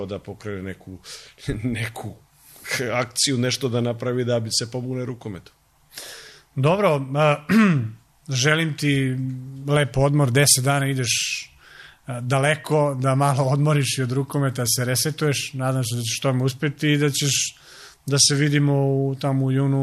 da pokrene neku, neku akciju, nešto da napravi da bi se pomune rukometu. Dobro, a, želim ti lep odmor, 10 dana ideš daleko, da malo odmoriš i od rukometa se resetuješ, nadam se da ćeš tome uspeti i da ćeš da se vidimo u, tamo u junu